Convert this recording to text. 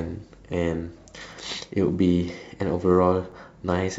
and it would be an overall nice